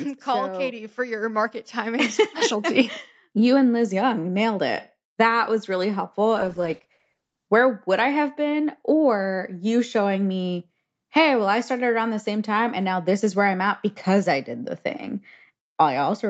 Call so, Katie for your market timing specialty. you and Liz Young nailed it. That was really helpful of like where would I have been or you showing me, "Hey, well I started around the same time and now this is where I'm at because I did the thing." I also